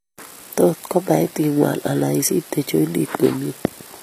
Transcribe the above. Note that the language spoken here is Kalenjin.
Tot komait ingwal ala isibte joindit komyee